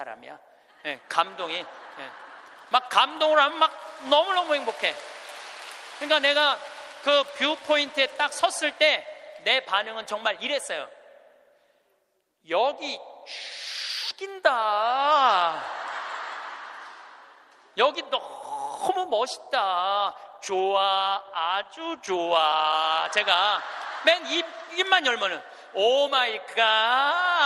사람이야. 네, 감동이. 네. 막 감동을 하면 막 너무너무 행복해. 그러니까 내가 그 뷰포인트에 딱 섰을 때 내 반응은 정말 이랬어요. 여기 죽인다. 여기 너무 멋있다. 좋아, 아주 좋아. 제가 맨 입, 입만 열면은 오 마이 갓.